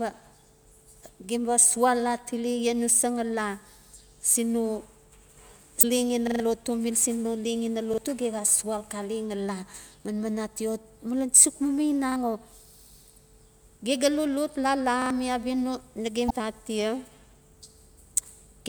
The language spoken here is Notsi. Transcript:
ba, gem ba sual la tile yenusa ngali la sino, leng ina lotu mil sin no leng ina lotu ge ga sual xale ngali manman atia o malan ti suk mamainang. O. Ge ga lot lala mi abia nagen tat,